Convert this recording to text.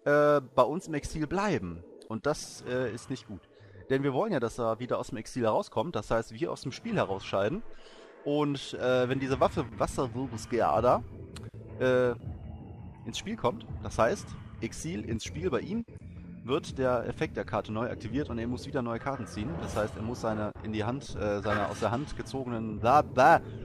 äh, bei uns im Exil bleiben. Und das äh, ist nicht gut. Denn wir wollen ja, dass er wieder aus dem Exil herauskommt, das heißt, wir aus dem Spiel herausscheiden. Und äh, wenn diese Waffe Wasserwirbelsgeader äh, ins Spiel kommt, das heißt, Exil ins Spiel bei ihm, wird der Effekt der Karte neu aktiviert und er muss wieder neue Karten ziehen. Das heißt, er muss seine in die Hand, äh, seine aus der Hand gezogenen bla bla